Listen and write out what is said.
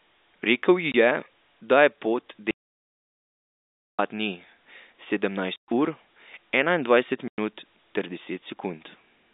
Rekel ji je, da je pot dva dni, sedemnajst ur, enaindvajset minut ter deset sekund.